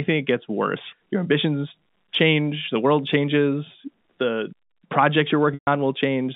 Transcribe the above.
anything, it gets worse. Your ambitions change, the world changes, the project you're working on will change.